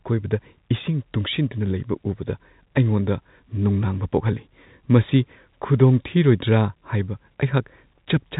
ꯑꯀꯣꯏꯕꯗ ꯏꯁꯤꯡ ꯇꯨꯡꯁꯤꯟꯗꯨꯅ ꯂꯩꯕ ꯎꯕꯗ ꯑꯩꯉꯣꯟꯗ ꯅꯨꯡꯅꯥꯡꯕ ꯄꯣꯛꯍꯜꯂꯤ; ꯃꯁꯤ ꯈꯨꯗꯣꯡꯊꯤꯔꯣꯏꯗ꯭ꯔꯥ ꯍꯥꯏꯕ ꯑꯩꯍꯥꯛ ꯆꯞ